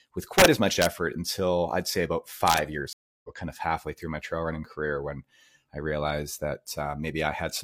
with quite as much effort until I'd say about five years kind of halfway through my trail running career, when I realized that uh, maybe I had some